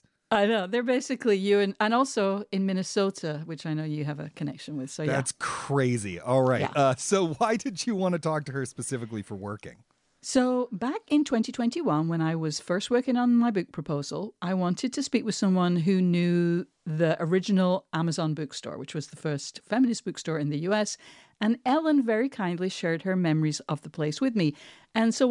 I know they're basically you and and also in Minnesota, which I know you have a connection with. So yeah. that's crazy. All right. Yeah. Uh, so why did you want to talk to her specifically for working? So, back in 2021, when I was first working on my book proposal, I wanted to speak with someone who knew the original Amazon bookstore, which was the first feminist bookstore in the US. And Ellen very kindly shared her memories of the place with me. And so